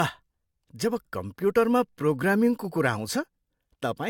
वाह! जब कम्प्युटरमा प्रोग्रामिङको कुरा आउँछ तपाईँ